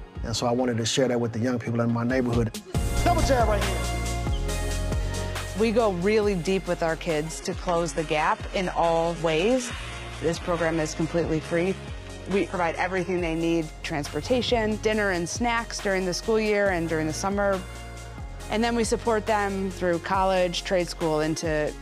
and so I wanted to share that with the young people in my neighborhood. Double jab right here. We go really deep with our kids to close the gap in all ways. This program is completely free. We provide everything they need, transportation, dinner and snacks during the school year and during the summer. And then we support them through college, trade school, into